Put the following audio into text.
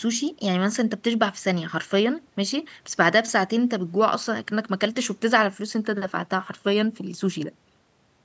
السوشي يعني مثلا أنت بتشبع في ثانية حرفيا ماشي بس بعدها بساعتين أنت بتجوع أصلا أكنك ما أكلتش وبتزعل على الفلوس أنت دفعتها حرفيا في السوشي ده